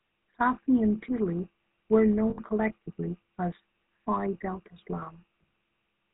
Sassi and Tilly were known collectively as Phi Delta Slam.